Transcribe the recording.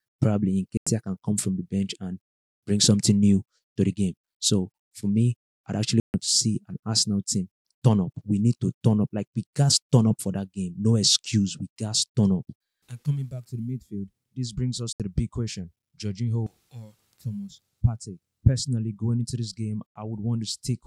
Probably Nketiah can come from the bench and bring something new to the game. So for me, i would actually want to see an Arsenal team turn up. We need to turn up. Like we gas turn up for that game. No excuse. We gas turn up. And coming back to the midfield, this brings us the big question: Jorginho or Thomas Partey? Personally, going into this game, I would want to stick